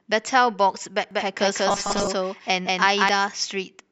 Betel Box Backpackers Hostel and Aida Street